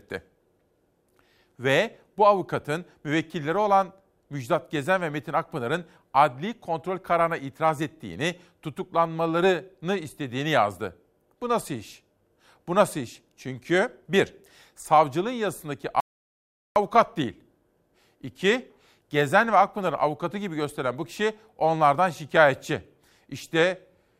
belirtti. Ve bu avukatın müvekkilleri olan Müjdat Gezen ve Metin Akpınar'ın adli kontrol kararına itiraz ettiğini, tutuklanmalarını istediğini yazdı. Bu nasıl iş? Bu nasıl iş? Çünkü bir, savcılığın yazısındaki avukat değil. İki, Gezen ve Akpınar'ın avukatı gibi gösteren bu kişi onlardan şikayetçi. İşte